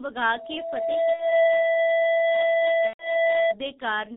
ਵਗਾ ਕੇ ਫਤਿਹ ਕੀਤੇ ਸਨ ਕਰੋਗੀ ਪਾਟੂ ਧਾੜ ਦੇ ਕਾਰਨ